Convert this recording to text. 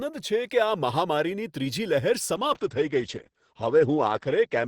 આનંદ છે કે આ મહામારીની ત્રીજી લહેર સમાપ્ત થઈ ગઈ છે. હવે હું આખરે